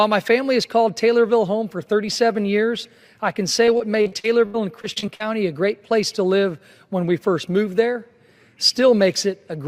while my family has called Taylorville home for 37 years, I can say what made Taylorville and Christian County a great place to live when we first moved there still makes it a